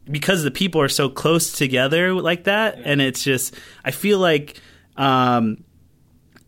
because the people are so close together like that, yeah. and it's just I feel like um,